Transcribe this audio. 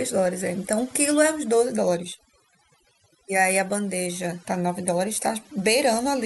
dólares aí. Então, um quilo é uns 12 dólares. E aí a bandeja tá 9 dólares, tá beirando ali